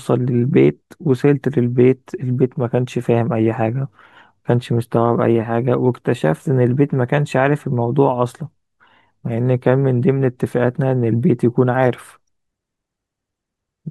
أوصل للبيت وصلت للبيت البيت ما كانش فاهم أي حاجة كانش مستوعب اي حاجه واكتشفت ان البيت ما كانش عارف الموضوع اصلا مع ان كان من ضمن اتفاقاتنا ان البيت يكون عارف